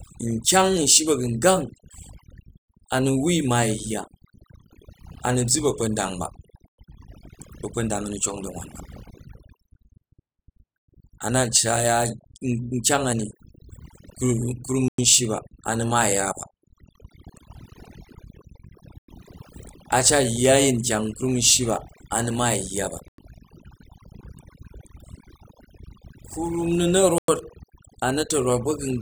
nkyang n shyi ba̱gumgang anu wai maa u yya, a nu byyi ba̱kpa̱ndang ba, ba̱kpa̱ndang a nu cond da wan ba a na cat ya u nkyang a ni, krum n shyi ba a nu maai u̱ ya ba, a cat u̱ yya a̱yin kyang krum n shyi ba a nu drok u̱ yya ba, krum nu n a rot a na̱ta̱rwak ba̱gungang.